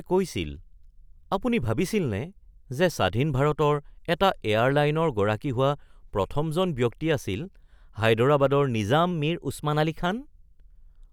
কৈছিল, 'আপুনি ভাবিছিলনে যে স্বাধীন ভাৰতৰ এটা এয়াৰলাইনৰ গৰাকী হোৱা প্ৰথমজন ব্যক্তি আছিল হায়দৰাবাদৰ নিজাম মিৰ ওছমান আলী খান?'।